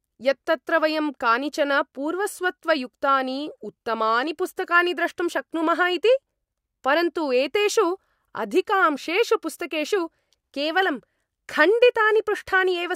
यत् अत्र वयं कानिचन पूर्वस्वत्वयुक्तानि उत्तमानि पुस्तकानि द्रष्टुं शक्नुमः इति, परन्तु एतेषु अधिकांशेषु पुस्तकेषु केवलं खण्डितानि पृष्ठानि एव